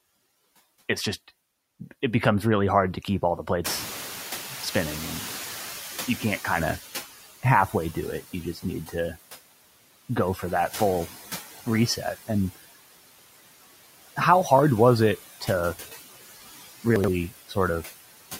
it's just it becomes really hard to keep all the plates spinning and you can't kind of halfway do it. You just need to go for that full reset. And how hard was it to really sort of